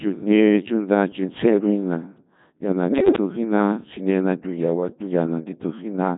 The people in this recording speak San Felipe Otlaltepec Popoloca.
chujni chunda nchisen ruina ya na ndithu jina sinena thuya gua thuya na ndithu jina